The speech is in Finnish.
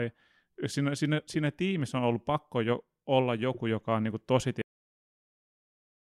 siinä, siinä, siinä tiimissä on ollut pakko jo olla joku, joka on niinku tosi, että